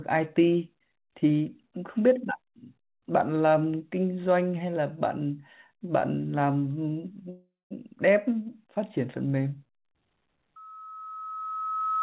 IT thì cũng không biết bạn, bạn làm kinh doanh hay là bạn bạn làm dev phát triển phần mềm.